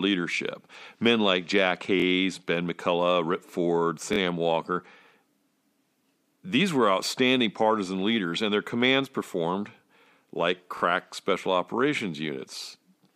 leadership. Men like Jack Hays, Ben McCulloch, Rip Ford, Sam Walker, these were outstanding partisan leaders, and their commands performed like crack special operations units.